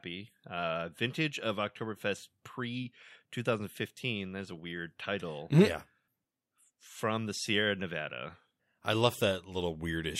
happy. Uh, vintage of Oktoberfest pre 2015. That's a weird title. Mm-hmm. Yeah. From the Sierra Nevada. I left that little weirdish